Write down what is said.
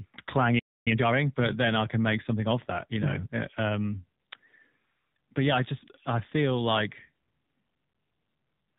clangy and jarring, but mm. then I can make something off that, you know. It, mm-hmm. uh, um, but yeah, I just, I feel like,